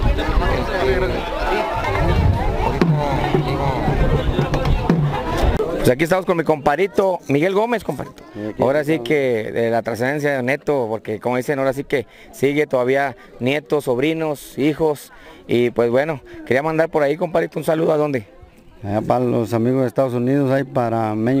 Pues aquí estamos con mi comparito, Miguel Gómez, comparito. Ahora sí que de la trascendencia de Neto, porque como dicen, ahora sí que sigue todavía nietos, sobrinos, hijos. Y pues bueno, quería mandar por ahí, comparito, un saludo a dónde. para los amigos de Estados Unidos, ahí para Meño